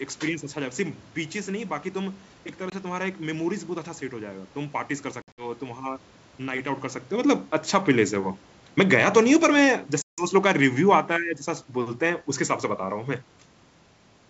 experience अच्छा जाएगा सिर्फ बीचेस नहीं बाकी तुम एक तरह से तुम्हारा एक मेमोरीज बहुत अच्छा सेट हो जाएगा तुम पार्टीज कर सकते हो तुम वहाँ नाइट आउट कर सकते हो मतलब अच्छा प्लेस है वो मैं गया तो नहीं हूँ पर मैं जैसा दोस्त लोग का रिव्यू आता है जैसा बोलते हैं उसके हिसाब से बता रहा हूँ मैं